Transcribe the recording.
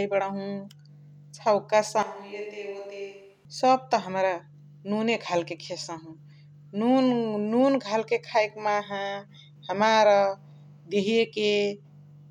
बडहु, छौकसहु एते वोते तब त हमरा नुने घल के खेसहु । नुन नुन घल के खैके माअहा हमार देहिय के